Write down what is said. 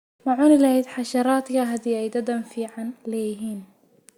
Ma cuni lahayd xasharaadka haddii ay dhadhan fiican leeyihiin?